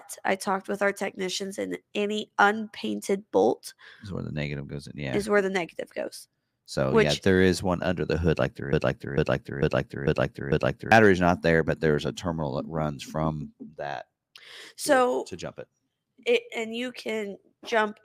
I talked with our technicians, and any unpainted bolt is where the negative goes. In. Yeah, is where the negative goes. So Which, yeah, there is one under the hood, like there battery's not there, but there's a terminal that runs from that. So to, to jump it. it, and you can jump